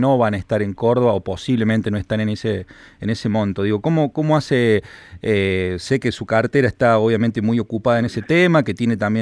no van a estar en Córdoba o posiblemente no están en ese, en ese monto? Digo, ¿cómo, cómo hace, eh, sé que su cartera está obviamente muy ocupada en ese tema, que tiene también